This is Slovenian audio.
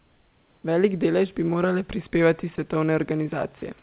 Velik delež bi morale prispevati svetovne organizacije.